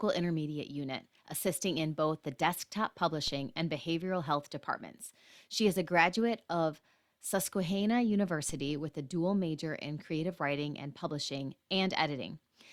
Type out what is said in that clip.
intermediate unit, assisting in both the desktop publishing and behavioral health departments. She is a graduate of Susquehanna University with a dual major in creative writing and publishing and editing.